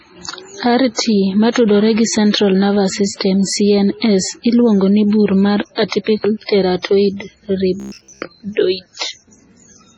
RT matudore gi central nervous system (CNS) iluongo ni bur ma atypical teratoid rhabdoid .